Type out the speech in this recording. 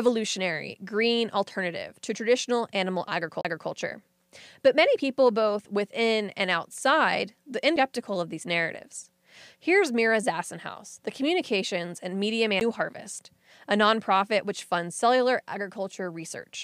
revolutionary, green alternative to traditional animal agriculture. But many people, both within and outside the industry, skeptical of these narratives. Here's Mira Zassenhaus, the communications and media manager New Harvest, a nonprofit which funds cellular agriculture research